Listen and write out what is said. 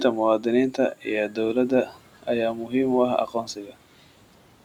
muwaadiniinta iyo dowladda ayaa muhiim u ah aqoonsiga.